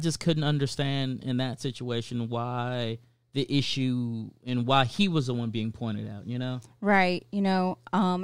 just couldn't understand in that situation why the issue and why he was the one being pointed out, you know? Right, you know, um,